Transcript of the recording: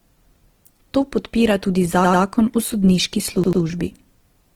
To podpira tudi zakon o sodniški službi.